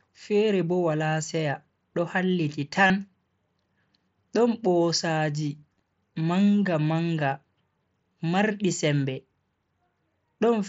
fere bo wala seya do halliti tan. don bosaaji manga manga Mardi sembe, don